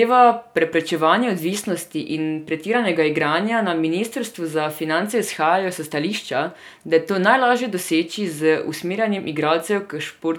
preprečevanje odvisnosti in pretiranega igranja, na ministrstvu za finance izhajajo s stališča, da je to najlažje doseči z usmerjanjem igralcev k Športni